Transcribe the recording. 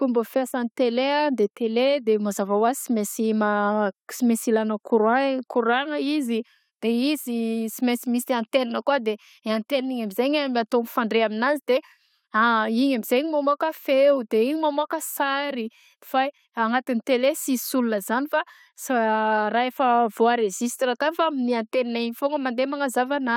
Fomba fiasan'ny tele a de tele de mazava ho azy sy main- sy maintsy ilagna courant; courant-gna izy de izy sy mainsy misy antenina kôa de igny antenina igny am'zegny atao mfandray aminanjy de igny amzey mamôaka feo de igny mamôaka sary fa agnatiny tele tsisy olona zany fa raha efa vao enregistre akafa fa amy antene igny foagna mandeha manazava